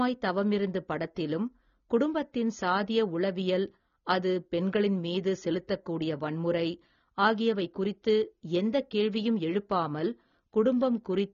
தவமாய்த்தவமிருந்து படத்திலும், குடும்பத்தின் சாதிய உளவியல், அது பெண்களின் மீது, செலுத்தக்கூடிய வன்முறை, ஆகியவை குறித்து எந்த கேள்வியும் எழுப்பாமல், குடும்பம் குறித்த,